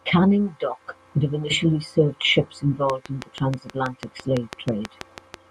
Canning Dock would have initially served ships involved in the trans Atlantic slave trade.